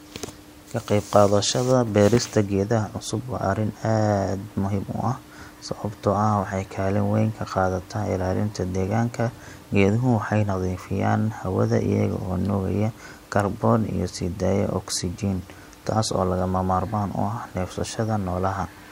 Ka qayb qaadashada beerista geedaha cusub waa arrin aad muhiim u ah sababtoo ah waxay kaalin weyn ka qaadataa ilaalinta deegaanka. Geeduhu waxay nadiifiyaan hawada iyaga oo nuugaya kaarboon iyo sii daaya oksijiin, taas oo lagama maarmaan u ah neefsashada noolaha.